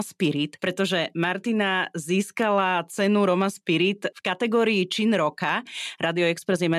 Spirit, pretože Martina získala cenu Roma Spirit v kategórii Čin roka. Radio Express je